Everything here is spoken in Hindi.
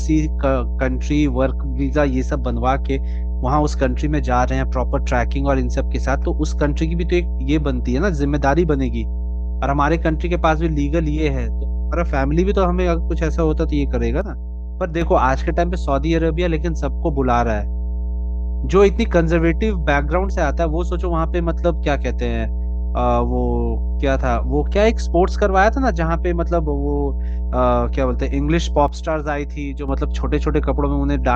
कंट्री वर्क वीजा ये सब बनवा के वहां उस कंट्री में जा रहे हैं प्रॉपर ट्रैकिंग और इन सब के साथ तो उस कंट्री की भी तो एक ये बनती है ना जिम्मेदारी बनेगी और हमारे कंट्री के पास भी लीगल ये है तो हमारा फैमिली भी तो हमें अगर कुछ ऐसा होता तो ये करेगा ना पर देखो आज के टाइम पे सऊदी अरेबिया लेकिन सबको बुला रहा है जो इतनी कंजर्वेटिव बैकग्राउंड से आता है वो सोचो वहां पे मतलब क्या कहते हैं आ, वो क्या था वो क्या एक स्पोर्ट्स करवाया था ना जहाँ पे मतलब वो आ, क्या बोलते हैं इंग्लिश पॉप स्टार्स आई थी जो मतलब छोटे छोटे कपड़ों में उन्हें